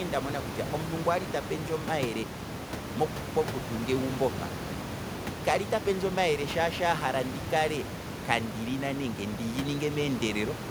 nda mona kutya, omuntu ngu ali ta pendje omayele moku pokutunga egumbo mpa, kali ta pendje omayele shaashi ahala ndika le kandilina nenge ndilyi ninge meendelelo,